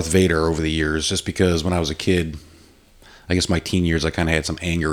Vader over the years, just because when I was a kid, I guess my teen years, I kind of had some anger